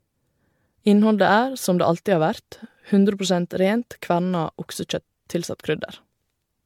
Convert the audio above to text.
Innholdet er, som det alltid har vært , hundre prosent rent, kverna oksekjøtt tilsatt krydder.